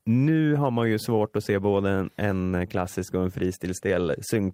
nu har man ju svårt att se både en, en klassisk och en fristilsdel synka